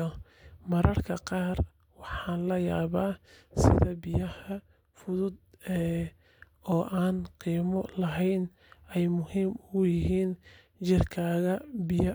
Mararka qaar waxaan la yaabaa sida biyaha fudud ee aan qiimo lahayn ay muhiim ugu yihiin jiritaanka